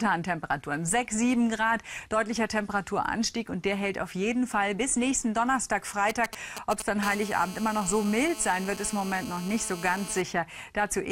Temperaturen. 6, 7 Grad, deutlicher Temperaturanstieg und der hält auf jeden Fall bis nächsten Donnerstag, Freitag. Ob es dann Heiligabend immer noch so mild sein wird, ist im Moment noch nicht so ganz sicher. Dazu eher